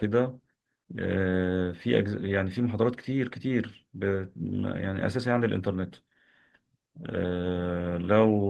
وكده آه، في أجز... يعني في محاضرات كتير كتير ب... يعني أساسي عن الإنترنت آه، لو